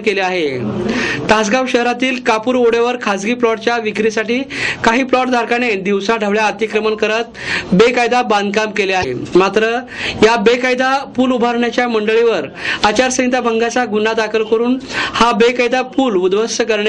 केले आहे तासगाव शहरातील कापूर ओढेवर खासगी प्लॉटच्या विक्रीसाठी काही प्लॉट धारकाने दिवसा ढवळ्या अतिक्रमण करत बेकायदा बांधकाम केले आहे मात्र या बेकायदा पूल उभारण्याच्या मंडळीवर आचारसंहिता भंगाचा गुन्हा दाखल करून हा बेकायदा पूल उद्ध्वस्त करण्याची